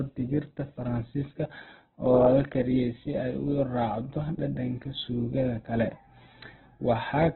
digirta Faransiiska oo la kariyay si ay u raacdo dhadhanka suugada kale. Waxaa